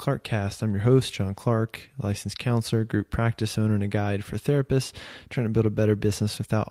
Clark Cast. I'm your host, John Clark, licensed counselor, group practice owner, and a guide for therapists trying to build a better business without